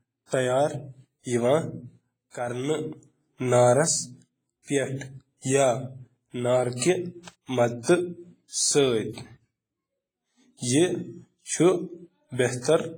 قٕسمٕک کھیٚنٕکۍ چیٖز گرِل